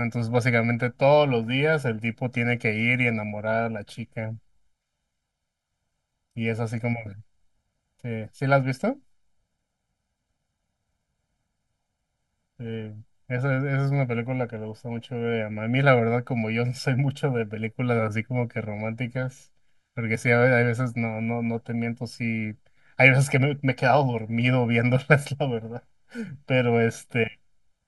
Entonces básicamente todos los días el tipo tiene que ir y enamorar a la chica. Y es así como, que- ¿sí, sí la has visto? Sí. Esa, es- esa es una película que le gusta mucho ver a mí, la verdad, como yo no soy mucho de películas así como que románticas, porque sí, a ve- hay veces, no, no, no te miento, sí, hay veces que me, me he quedado dormido viéndolas, la verdad. Pero este,